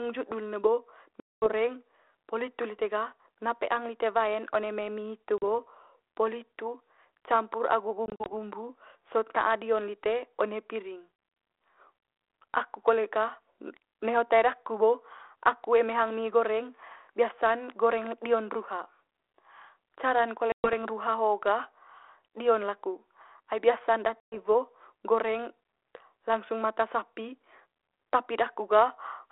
judul ne bo goreng, poli hitu lite gah na peang lite wae'n one mai mi hitu bo, poli hitu campur agu bumbu bumbu sot na'a dion lite one piring. Aku kole gah neho tae daku bo aku eme hang mi goreng biasa'n goreng dio'n ruha. Cara'n kole goreng ruha ho gah dio'n laku, ai biasa'n data iwo goreng langsung mata sapi tapi daku gah